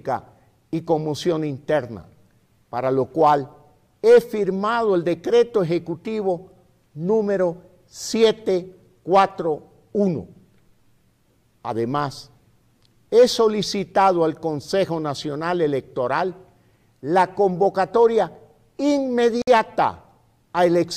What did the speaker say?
y conmoción interna, para lo cual he firmado el decreto ejecutivo número 741 Además, he solicitado al Consejo Nacional Electoral la convocatoria inmediata a